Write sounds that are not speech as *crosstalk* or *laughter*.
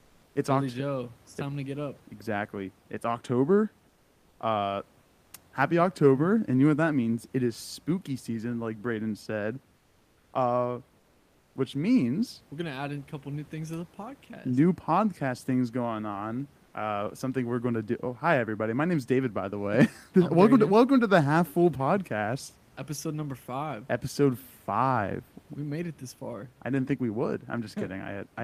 it's Billie Oct- Joe. It's time to get up. Exactly. It's October. Uh, happy October, and you know what that means? It is spooky season, like Brayden said. Uh, which means we're gonna add in a couple new things to the podcast. New podcast things going on. Uh, something we're going to do. Oh, hi everybody. My name's David, by the way. *laughs* *laughs* welcome, to, welcome to the Half Full Podcast, episode number five. Episode five. We made it this far. I didn't think we would. I'm just kidding. I I